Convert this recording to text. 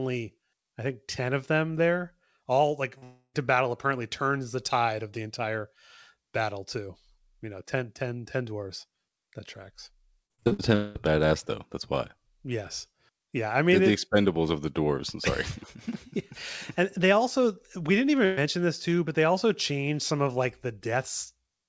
only, I think, 10 of them there, all like to battle, apparently turns the tide of the entire battle, too. You know, 10, 10, 10 dwarves. That tracks. They're the 10 badass, though. That's why. Yes. Yeah, I mean the Expendables of the dwarves. I'm sorry. and they also we didn't even mention this too, but they also changed some of like the deaths,